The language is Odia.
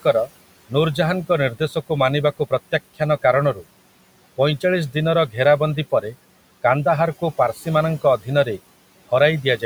ନୁର୍ ଜାହାନ୍‌ଙ୍କ ନିର୍ଦ୍ଦେଶକୁ ମାନିବାକୁ ପ୍ରତ୍ୟାଖ୍ୟାନ କାରଣରୁ, ପଇଁଚାଳିଶ ଦିନର ଘେରାବନ୍ଦୀ ପରେ କାନ୍ଦାହାରକୁ ପାର୍ସୀମାନଙ୍କ ଅଧୀନରେ ହରାଇଦିଆଯାଇଥିଲା